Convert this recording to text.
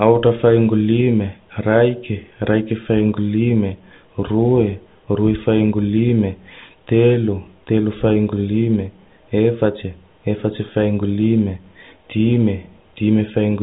aotra faingo lime. Raike, raike faingo lime. Roe, roe faingo lime. Telo, telo faingo lime. Efatse, efatse faingo lime. Dime, dimy faingo